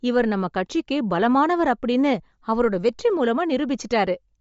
இவர் நம்ம கட்சிக்கு பலமானவர் அப்பிடின்னு அவரோட வெற்றி மூலமா நிரூபிச்சுட்டாரு